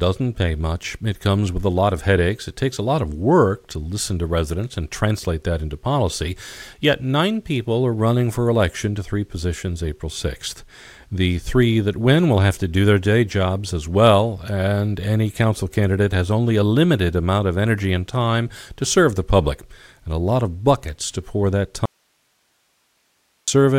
doesn't pay much. It comes with a lot of headaches. It takes a lot of work to listen to residents and translate that into policy. Yet nine people are running for election to three positions April 6th. The three that win will have to do their day jobs as well, and any council candidate has only a limited amount of energy and time to serve the public, and a lot of buckets to pour that time service,